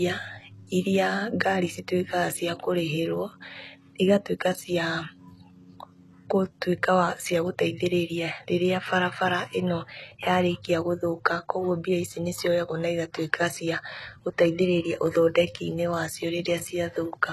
iria ngaari cituĩkaga cia kũrĩhĩrwo, igatuĩka cia gũtuĩka wa cia gũteithĩrĩria rĩrĩa barabara ĩno ya rĩkia gũthũka, koguo mbia ici nĩ cioyagwo na igatuĩka cia gũteithĩrĩria ũthondeki-inĩ wacio rĩrĩa cia thũka.